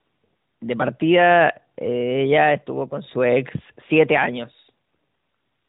de partida, eh, ella estuvo con su ex siete años.